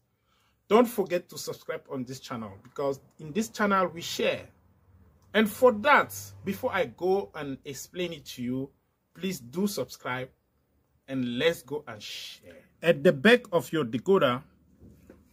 don't forget to subscribe on this channel because in this channel we share and for that before i go and explain it to you Please do subscribe and let's go and share. At the back of your decoder,